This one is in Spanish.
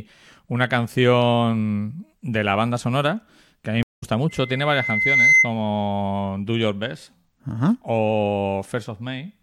una canción de la banda sonora que a mí gusta mucho. Tiene varias canciones como Do Your Best o First of May.